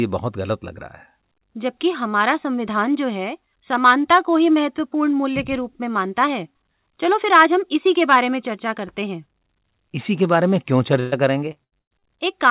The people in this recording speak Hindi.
ये बहुत गलत लग रहा है जबकि हमारा संविधान जो है समानता को ही महत्वपूर्ण मूल्य के रूप में मानता है चलो फिर आज हम इसी के बारे में चर्चा करते हैं इसी के बारे में क्यों चर्चा करेंगे एक